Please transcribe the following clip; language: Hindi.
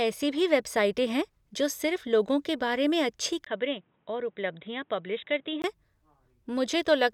ऐसी भी वेबसाइटें हैं जो सिर्फ लोगों के बारे में अच्छी खबरें और उपलब्धियाँ पब्लिश करती हैं? मुझे तो लगता